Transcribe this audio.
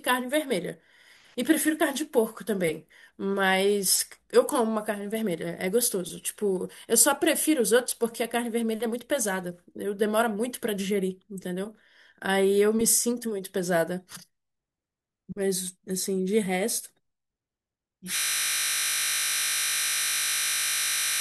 carne vermelha. E prefiro carne de porco também, mas eu como uma carne vermelha, é gostoso. Tipo, eu só prefiro os outros porque a carne vermelha é muito pesada. Eu demora muito pra digerir, entendeu? Aí eu me sinto muito pesada, mas assim, de resto.